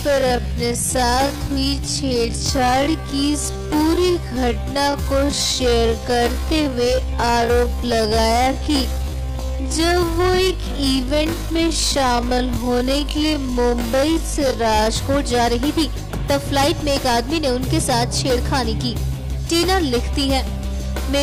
पर अपने साथ हुई छेड़छाड़ की इस पूरी घटना को शेयर करते हुए आरोप लगाया कि जब वो एक इवेंट में शामिल होने के लिए मुंबई से राजकोट जा रही थी तब फ्लाइट में एक आदमी ने उनके साथ छेड़खानी की टीना लिखती है मेरे